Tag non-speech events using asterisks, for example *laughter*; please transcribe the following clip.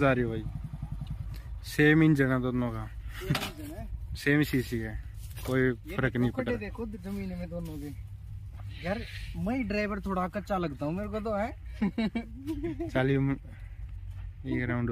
आ रही हो भाई सेम इंजन है दोनों का सेम सीसी है कोई फर्क नहीं पड़ता देखो जमीन में दोनों के यार मैं ड्राइवर थोड़ा कच्चा लगता हूँ मेरे को तो है *laughs* चलिए ये राउंड